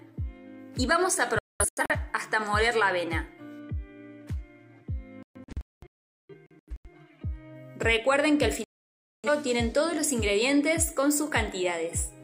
Y vamos a procesar hasta moler la avena. Recuerden que al final tienen todos los ingredientes con sus cantidades.